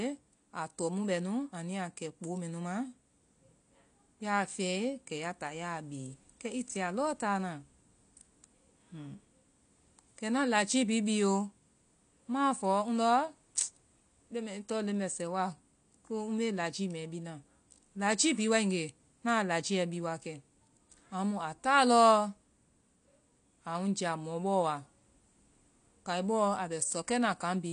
A tɔ mu bɛ nu, anu ya kɛ kpo mɛ nu ma. Ya fɛe, kɛ ya taa ya be. Kɛ ii ti lɔ taana. Kɛ na lajii bi bii o. Ma fɔ ndɔ, leŋ mɛ-ii tɔ leŋmɛsɛ wa. me lajii mɛ bii na. Lajii bi wae nge, naa lajiiɛ bi wakɛ. Amu a taa lɔ aŋ jia mɔbɔ aa, kai bɔ a bɛ sɔkɛna kaŋ bi.